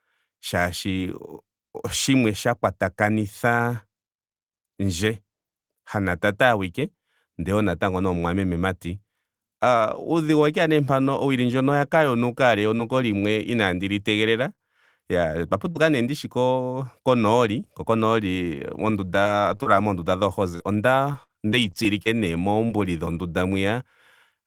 molwaashoka oshimwe sha kwatakanitha ndje. ha na tate awike ndee natango onomumwameme mati. Uudhigu owe keya nee mpano owili ndjono oya ka yonuka ashike eyonuko limwe inaandi li tegelela. Otwa putuka nee ndishiko konooli. ko konooli ohatu lala nee moondunda dhoohozi. onda ondeyi tsikile nee moombulu dhondunda mwiya.